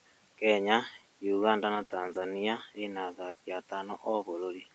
Kenya, Uganda na Tanzania ĩna athakĩ atano o bũrũri